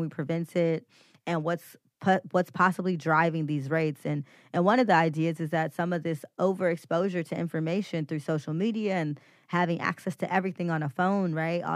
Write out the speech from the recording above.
we prevent it, and what's what's possibly driving these rates. And and one of the ideas is that some of this overexposure to information through social media and having access to everything on a phone, right? All